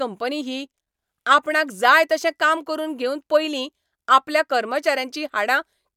Company ही. आपणाक जाय तशें काम करून घेवन पयलीं आपल्या कर्मचाऱ्यांचीं हाडां